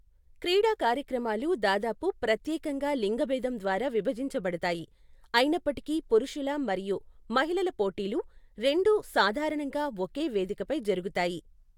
క్రీడా కార్యక్రమాలు దాదాపు ప్రత్యేకంగా లింగభేదం ద్వారా విభజించబడతాయి, అయినప్పటికీ పురుషుల మరియు మహిళల పోటీలు రెండూ సాధారణంగా ఒకే వేదికపై జరుగుతాయి.